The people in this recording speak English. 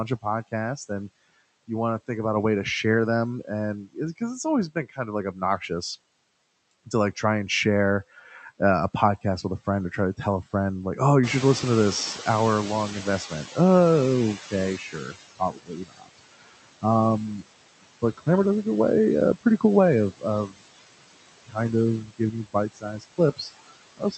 of podcasts and you want to think about a way to share them. And because it's, always been kind of like obnoxious to like try and share uh, a podcast with a friend or try to tell a friend like oh you should listen to this hour long investment oh, okay sure probably not um, but Clammr does a good way a pretty cool way of of kind of giving you bite-sized clips of